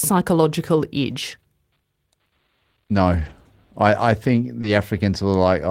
psychological edge? No. I, I think the Africans were like,